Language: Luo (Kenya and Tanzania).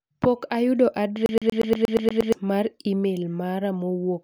Pok ayudo adres mar imel mara mowuok